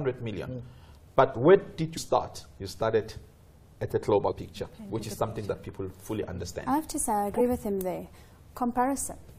million. Mm. But where did start? You started at a global picture, which is something picture. that people fully understand. I have to say, I agree with him there. Comparison.